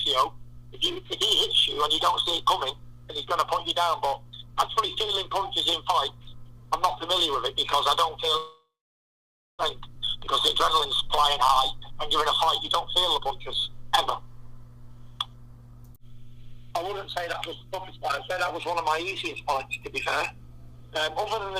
ratio, if, you, if he hits you and you don't see it coming, and he's going to put you down. But actually feeling punches in fight, I'm not familiar with it because I don't feel ring because the adrenaline's flying high and you're in a fight, you don't feel the punches ever. I wouldn't say that was the toughest fight. I'd say that was one of my easiest fights, to be fair. Um, other than the